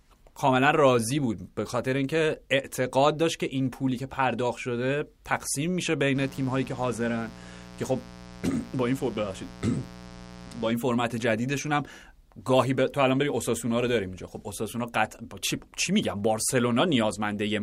کاملا راضی بود به خاطر اینکه اعتقاد داشت که این پولی که پرداخت شده تقسیم میشه بین تیم هایی که حاضرن که خب با این فور با این فرمت جدیدشون هم گاهی ب... تو الان ببین اوساسونا رو داریم اینجا خب اوساسونا قطع چی, میگم بارسلونا نیازمنده یه